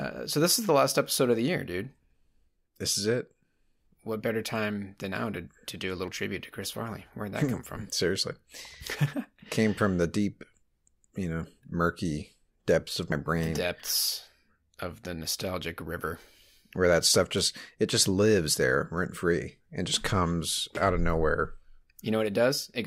so this is the last episode of the year, dude. This is it. What better time than now to, to do a little tribute to Chris Farley? Where'd that come from? Seriously. came from the deep you know murky depths of my brain, depths of the nostalgic river, where that stuff just it just lives there rent free and just comes out of nowhere. You know what it does? It